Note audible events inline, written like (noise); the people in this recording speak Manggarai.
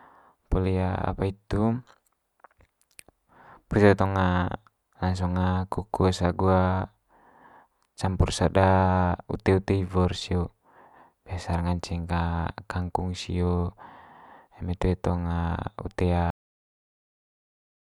Poli apa itu (unintelligible) tong lnagsung kukus agu campur so'd ute ute iwo'r sio. Biasa'r nganceng kangkung sio, eme toe tong ute